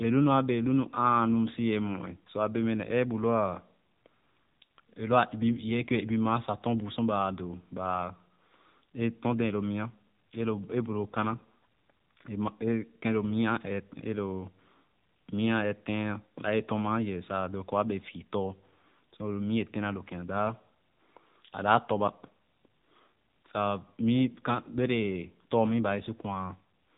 bee lu nu a bee nu ãã nu e m sübe mve so abee mɛ ne eebu lua ebì e wɛɛ kìì wɛɛ ebi ma sa tãnbu sor ba a doo ba e tãn dɛɛ a bu lo kãnã kèn lo mìa ɛeh teah ba wɛɛ tón mãã yeeh sa doo kor a bee fìo-tor sor lo mìì a tena lo kèn a doo kor adap torba bere tor-mìì ba wɛɛ su kwa